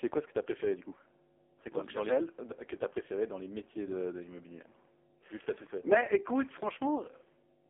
c'est quoi ce que tu as préféré du coup C'est quoi que Que tu as préféré dans les métiers de, de l'immobilier, vu que tu as tout fait Mais écoute, franchement,